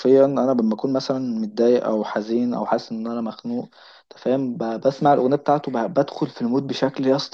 أنا لما أكون مثلا متضايق أو حزين أو حاسس إن أنا مخنوق أنت فاهم ب- بسمع الأغنية بتاعته ب- بدخل في المود بشكل يا اسطى